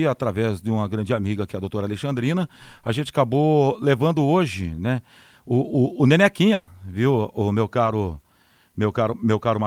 através de uma grande amiga, que é a doutora Alexandrina, a gente acabou levando hoje, né? O, o, o Nenequinha, viu, o meu caro meu caro, meu caro